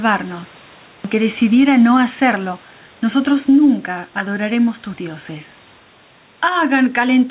salvarnos, aunque decidiera no hacerlo, nosotros nunca adoraremos tus dioses. Hagan calentar